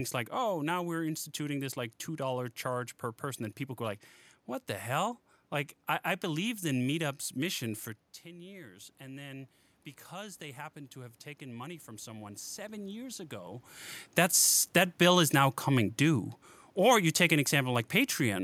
like oh now we're instituting this like two dollar charge per person and people go like what the hell like I, I believed in Meetup's mission for ten years and then because they happened to have taken money from someone seven years ago that's that bill is now coming due or you take an example like Patreon,